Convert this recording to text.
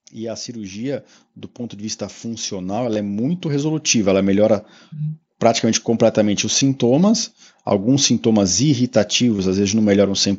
e a cirurgia, do ponto de vista funcional, ela é muito resolutiva, ela melhora praticamente completamente os sintomas, alguns sintomas irritativos, às vezes não melhoram